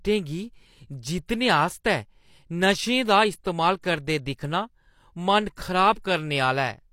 गी जित्तने आस्तै नशें दा इस्तेमाल करदे दिक्खना मन खराब करने आह्‌ला ऐ।